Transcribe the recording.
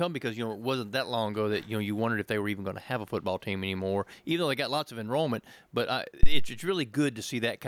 come because you know it wasn't that long ago that you know you wondered if they were even going to have a football team anymore even though they got lots of enrollment but it's it's really good to see that kind